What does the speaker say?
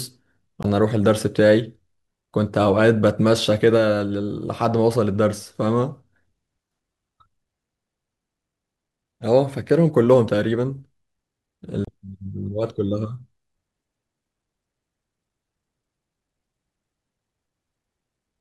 عشان اروح الدرس بتاعي كنت اوقات بتمشى كده لل- لحد ما اوصل الدرس فاهمة اهو فاكرهم كلهم تقريبا ال- المواد كلها